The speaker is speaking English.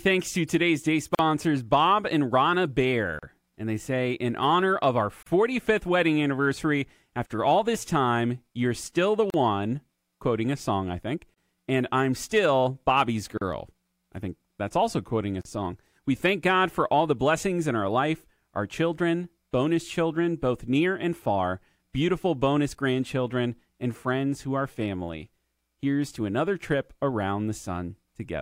thanks to today's day sponsors, Bob and Ronna Behr. And they say, in honor of our 45th wedding anniversary, after all this time, you're still the one, quoting a song, I think, and I'm still Bobby's girl. I think that's also quoting a song. We thank God for all the blessings in our life, our children, bonus children, both near and far, beautiful bonus grandchildren, and friends who are family. Here's to another trip around the sun together.